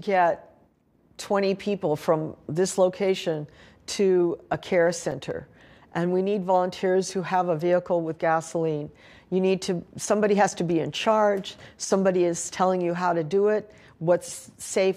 get 20 people from this location to a care center and we need volunteers who have a vehicle with gasoline. You need to, somebody has to be in charge, somebody is telling you how to do it, what's safe,